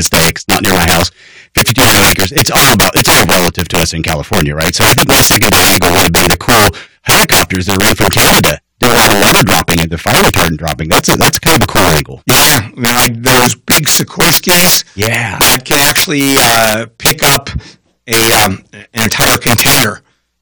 Castaic, it's not near my house. 5200 acres it's all about it's all relative to us in california right so i think my second day angle would have been the cool helicopters that are in from canada doing all the water dropping and the fire retardant dropping that's a, that's kind of a cool angle yeah I, those big Sikorskys yeah that can actually uh, pick up a um, an entire container